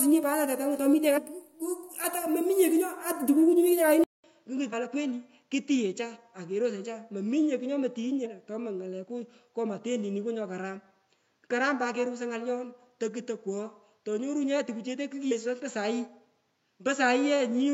pat ata tetangu tomitenyi Ku atamominye kugu ata tetangu kungut pat lo kweli ketighecha akerose cha mominye kagh nyomotighunyinye wena tomo ngaleku ngo matendeniku nyokaram, karam pat kungusoy ngala cho tokutokoghi tonyorunyi ye tukuchete kumi ke rotoi sahi mpo sahu ye nyorunenyi